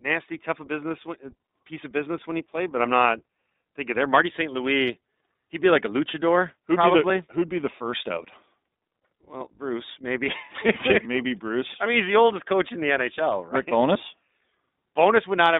nasty, tough of business uh, piece of business when he played, but I'm not thinking there. Marty St. Louis, he'd be like a luchador, who'd probably. Be the, who'd be the first out? Well, Bruce, maybe. maybe Bruce. I mean, he's the oldest coach in the NHL, right? Rick Bowness? Bowness would not have